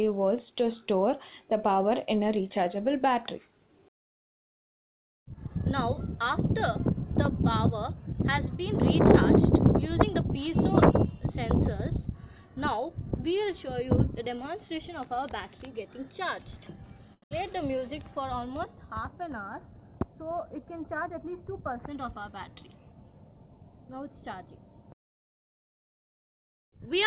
millivolts to store the power in a rechargeable battery. Now after the power has been recharged using the piezo sensors, now we will show you the demonstration of our battery getting charged. Play the music for almost half an hour so it can charge at least 2% of our battery now it's charging we